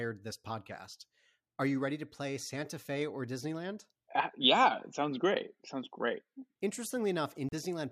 this podcast. Are you ready to play Santa Fe or Disneyland? Uh, yeah, it sounds great. sounds great. Interestingly enough, in Disneyland